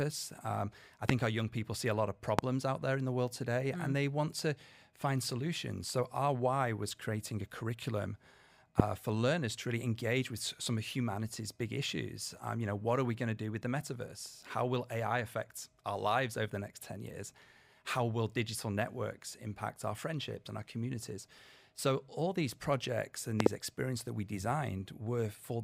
Um, I think our young people see a lot of problems out there in the world today mm. and they want to find solutions. So, our why was creating a curriculum. Uh, for learners to really engage with some of humanity's big issues. Um, you know, what are we going to do with the metaverse? How will AI affect our lives over the next 10 years? how will digital networks impact our friendships and our communities? So all these projects and these experiences that we designed were for